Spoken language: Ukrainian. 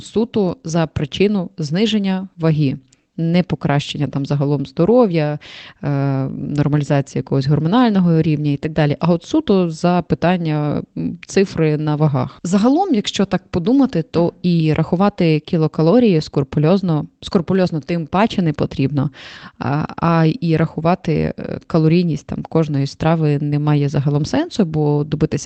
суто за причину зниження ваги не покращення там загалом здоров'я, е, нормалізації якогось гормонального рівня і так далі. А от суто за питання цифри на вагах. Загалом, якщо так подумати, то і рахувати кілокалорії скрупульозно, скрупульозно тим паче не потрібно, а і рахувати е, калорійність там кожної страви немає загалом сенсу, бо добитися